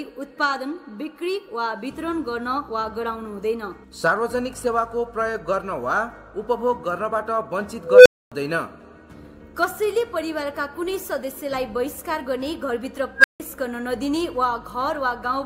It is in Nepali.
उत्पादन बिक्री वा वितरण गर्न वा गराउनु हुँदैन सार्वजनिक सेवाको प्रयोग गर्न वा उपभोग गर्नबाट वञ्चित हुँदैन कसैले परिवारका कुनै सदस्यलाई बहिष्कार गर्ने घरभित्र प्रवेश गर्न नदिने वा घर वा